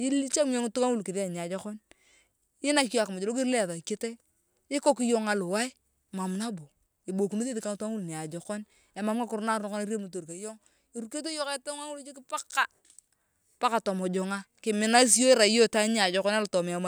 ili icham iyong ngitunga ngulu kithiyan niajoken iinak iyong akimuj loger lo ethakete ikok iyong aluwae emam nabo iboikinothi eeeth ka ngitunga ngulu niajokon emam ngakiro naarunok na iriamunotor kayong irukete yong ka ngitunga ngulu jik paka paka tomojongaa kiminasi iyong irai iyong itwaan niajokon alotooma